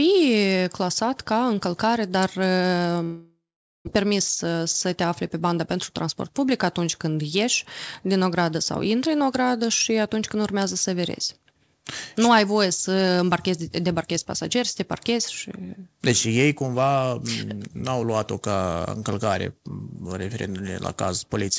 clasat ca încălcare, dar uh, permis uh, să te afli pe banda pentru transport public atunci când ieși din ogradă sau intri în ogradă și atunci când urmează să verezi. Nu ai voie să îmbarchezi, debarchezi pasageri, să te parchezi și... Deci ei cumva n-au luat-o ca încălcare referindu-ne la caz poliția?